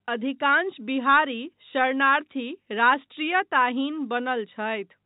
अधिकांश बिहारी शरणार्थी राष्ट्रीयताहीन बनल छथि।